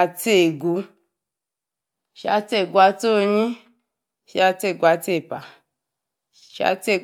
ishieatchiegu, ishieatchegu-atsonyi, ishieatchiegu-atsiepa, ishieatchegu-atsieta,